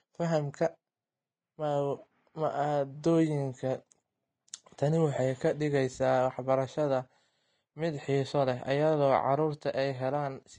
fahamka maaddooyinka. Tani waxay ka dhigaysaa waxbarashada mid xiiso leh, iyadoo caruurta ay helayaan